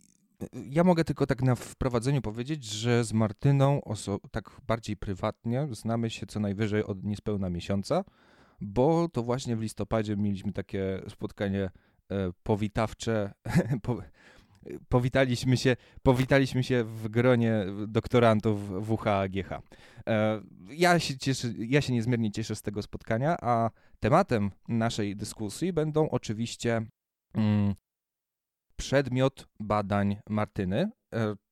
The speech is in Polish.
ja mogę tylko tak na wprowadzeniu powiedzieć, że z Martyną tak bardziej prywatnie znamy się co najwyżej od niespełna miesiąca, bo to właśnie w listopadzie mieliśmy takie spotkanie e, powitawcze. Po powitaliśmy się, powitaliśmy się w gronie doktorantów WHGH. E, ja się, cieszę, ja się niezmiernie cieszę z tego spotkania, a tematem naszej dyskusji będą oczywiście mm, przedmiot badań Martyny, e,